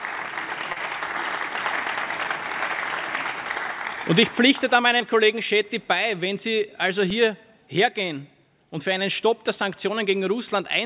Und ich pflichte da meinem Kollegen Schetti bei, wenn Sie also hier hergehen und für einen Stopp der Sanktionen gegen Russland